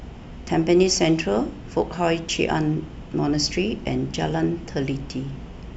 Tampines Central Foo Hai Ch'an Monastery and Jalan Teliti